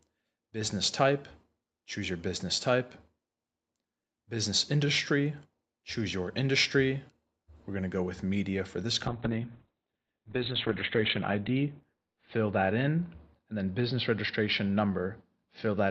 Business type, choose your business type. Business industry, choose your industry. We're gonna go with media for this company. Business registration ID, fill that in. And then business registration number, Fill that